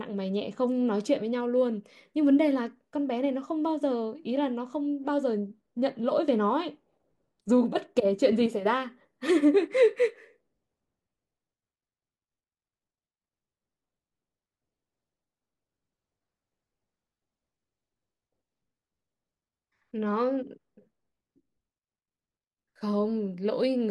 nặng mày nhẹ Không nói chuyện với nhau luôn Nhưng vấn đề là con bé này nó không bao giờ Ý là nó không bao giờ nhận lỗi về nó ấy. Dù bất kể chuyện gì xảy ra Nó không Lỗi người